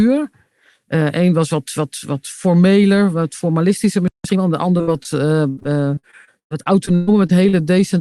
Eén eh, was wat, wat, wat formeler, wat formalistischer misschien wel. En de ander wat, uh, wat autonomer, met hele